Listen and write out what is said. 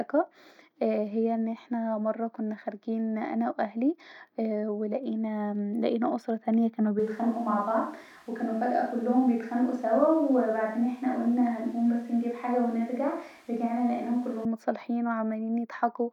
هي الي احنا مره كنا خارجين انا واهلي ااا ولاقينا اا لاقينا اسره تانيه كانو بيتخانقو مع بعض وكانو فجاه كلهم بيتخانقو سوا وبعدين احنا قولنا هنقوم بس نجيب حاجه ونرجع رجعنا لاقيناهم كلهم متصالحين وعمالين يضحكوا